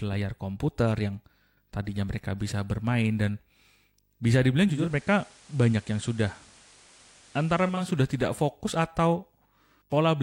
layar komputer yang tadinya mereka bisa bermain dan bisa dibilang jujur mereka banyak yang sudah antara memang sudah tidak fokus atau pola